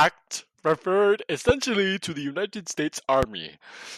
Act referred essentially to the United States Army.